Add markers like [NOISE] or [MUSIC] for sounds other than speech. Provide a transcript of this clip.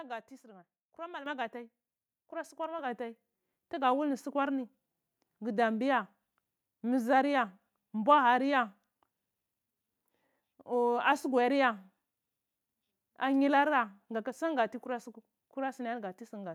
ga ti surnhe ko malma ga tai kura suhwal ma ga tai tuguda wul ni sukar ni gudambu ya myzaryu mbuharya [HESITATION] asugwar ya anyil barya gaka hura ku sunar kati surnai